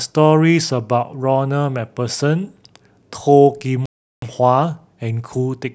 stories about Ronald Macpherson Toh Kim Hwa and Khoo Teck